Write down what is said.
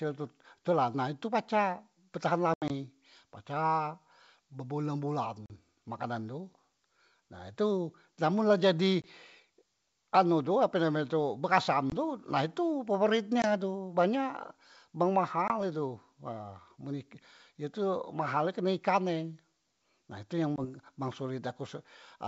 hasel tu tula nah itu pacak betahan lame pacak bebolan bolan makanan tu, na itu namun la jadi anu tu ape name tu bekasam tu nah itu paporit nian tu banyak bang mahal he tu men ik he tu mahal karne ikan e, nah tu yang solet akus